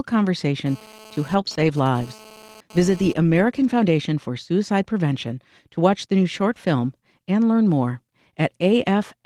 conversation to help save lives. Visit the American Foundation for Suicide Prevention to watch the new short film and learn more at afsp.org